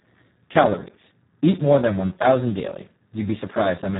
calories, Eat more than 1,000 daily. You'd be surprised how many